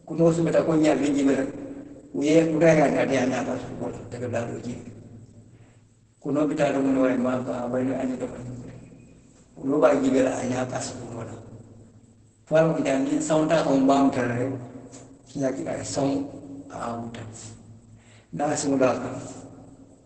kunoo sobita puru ňiŋ a be njiibee la, puru ate ka dulaa doo le jiibee. Kunoo bi taa domowdiŋ, a ye maamaŋ a ye a bayindi kunoo be a jiibee la, a ye a ňaa kaasi kunoo la. fo a ye a loŋ niŋ nsawuta a kaŋ, nbe a mutata la reki, siiňaa kiliŋ a ye sawuŋ, a ye a muta. niŋ a ye a siŋo laa kaŋ.